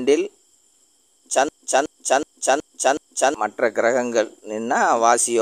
சந்திரன் மற்ற கிரகங்கள் நின்னால் வாசி